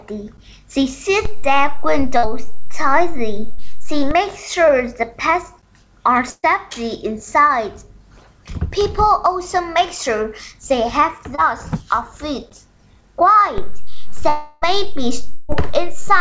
ready. They sit their windows tightly. They make sure the pets are safely inside. People also make sure they have lots of food quiet. Sand may be stuck inside for